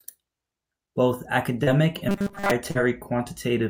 Both academic and proprietary quantitative